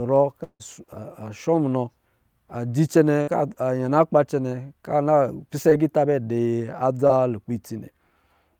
zɔrɔ ka shɔ munɔ, a dzi cɛnɛ ka yana akpa cɛnɛ, ka na pisɛ agā bɛ dɔ adza lukpɛ itsi nnɛ